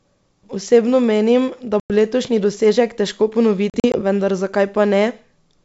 Osebno menim, da letošnji dosežek težko ponoviti, vendar zakaj pa ne?